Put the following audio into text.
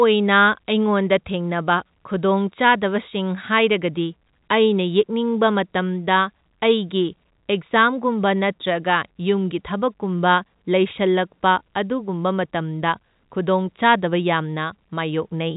ꯑꯣꯏꯅ ꯑꯩꯉꯣꯟꯗ ꯊꯦꯡꯅꯕ ꯈꯨꯗꯣꯡꯆꯥꯗꯕꯁꯤꯡ ꯍꯥꯏꯔꯒꯗꯤ ꯑꯩꯅ ꯌꯦꯛꯅꯤꯡꯕ ꯃꯇꯝꯗ ꯑꯩꯒꯤ ꯑꯦꯛꯖꯥꯝꯒꯨꯝꯕ ꯅꯠꯇ꯭ꯔꯒ ꯌꯨꯝꯒꯤ ꯊꯕꯛꯀꯨꯝꯕ ꯂꯩꯁꯜꯂꯛꯄ ꯑꯗꯨꯒꯨꯝꯕ ꯃꯇꯝꯗ ꯈꯨꯗꯣꯡꯆꯥꯗꯕ ꯌꯥꯝꯅ ꯃꯥꯢꯌꯣꯛꯅꯩ꯫